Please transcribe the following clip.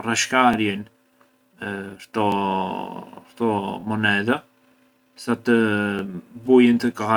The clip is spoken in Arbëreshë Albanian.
rashkarjën këto-këto monedha sa të bujën të